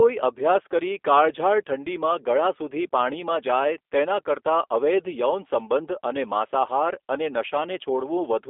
કોઈ અભ્યાસ કરી કાળઝાળ ઠંડીમાં ગળા સુધી પાણીમાં જાય, તેના કરતાં અવૈધ યૌન સંબંધ અને માંસાહાર અને નશાને છોડવું વધુ